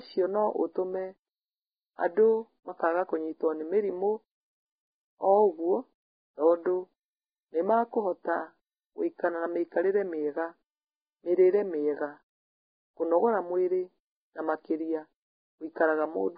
ũcio no ũtũme andũ makaaga kũnyitwo nĩ mĩrimũ o ũguo tondũ nĩ makũhota gũikara na mĩikarĩre mĩega, mĩrĩĩre mĩega, kũnogora mwĩrĩ na makĩria gũikaraga mũndũ